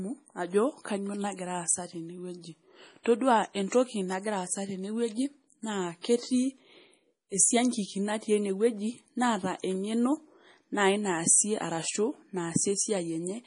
ajo kanyoo nagiraasa tenewueji. Toduaa entoki nagiraasa tenewueji naa ketii esiangiki natii enewueji naata eng'eno nai naasie arashu naasie esiai enye